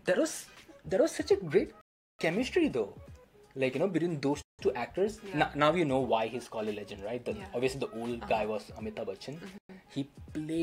that was that was such a great chemistry though like you know between those two actors yeah. now you know why he's called a legend right the, yeah. obviously the old uh-huh. guy was amitabh bachchan mm-hmm. he played